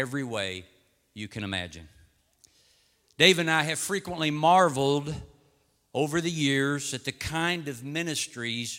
every way you can imagine. Dave and I have frequently marveled over the years at the kind of ministries